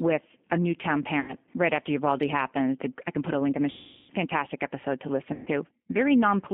with a Newtown parent right after Uvalde happened. A, I can put a link in the Fantastic episode to listen to very non